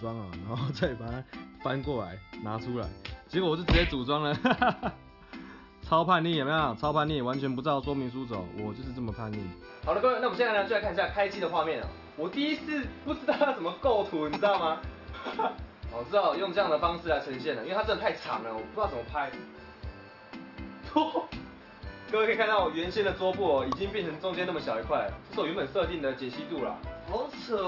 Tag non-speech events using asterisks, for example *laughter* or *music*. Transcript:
装啊，然后再把它翻过来拿出来。结果我是直接组装了。超叛逆有没有？超叛逆，完全不照说明书走，我就是这么叛逆。好了，各位，那我们现在呢，就来看一下开机的画面哦。我第一次不知道要怎么构图，你知道吗？我 *laughs* 知道用这样的方式来呈现了，因为它真的太长了，我不知道怎么拍。*laughs* 各位可以看到，我原先的桌布哦，已经变成中间那么小一块，这是我原本设定的解析度啦。好扯